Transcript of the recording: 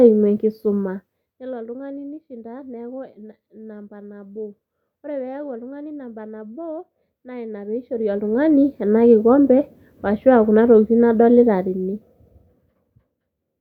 eimu  enkisuma nelo oltungani neishinda neaku namba nabo , ore peaku oltungani  namba naboo, naina peeishori oltungani ena kikompe ashuu aa kuna tokitin nadolita tene.